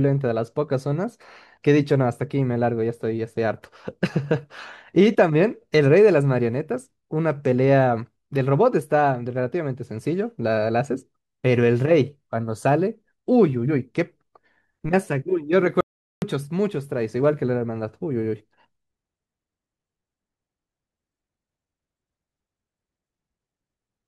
posiblemente de las pocas zonas que he dicho, no, hasta aquí me largo, ya estoy, ya estoy harto. Y también el rey de las marionetas, una pelea del robot está relativamente sencillo, la, la haces, pero el rey, cuando sale, uy, uy, uy, qué Masa, uy, yo recuerdo muchos, muchos tries, igual que la hermandad. Uy, uy, uy.